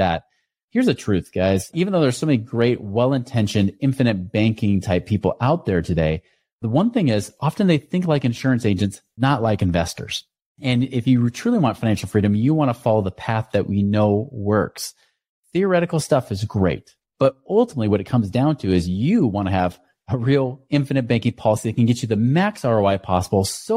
that? Here's the truth, guys. Even though there's so many great, well intentioned, infinite banking type people out there today, the one thing is often they think like insurance agents, not like investors. And if you truly want financial freedom, you want to follow the path that we know works. Theoretical stuff is great, but ultimately what it comes down to is you want to have a real infinite banking policy that can get you the max ROI possible so